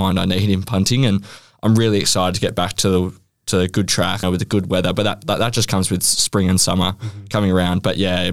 mind I need in punting, and I'm really excited to get back to the to good tracks, know, with the good weather. But that that, that just comes with spring and summer mm-hmm. coming around. But yeah,